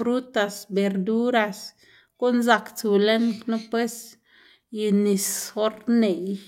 frutas, verduras, guꞌn zak tsu lën knu pues y nis or neꞌy